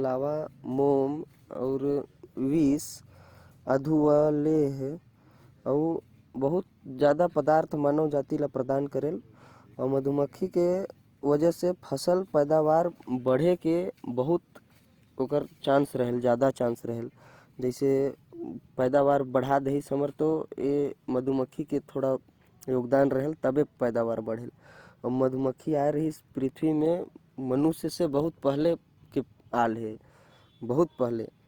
अलावा मोम विष अथवा लेह के भी उत्पादन करथे। अउ मानव मन ला प्रदान करथे। फसल के बढ़ाये म भी मधुमखी के बहुत बड़ा हाथ होथे।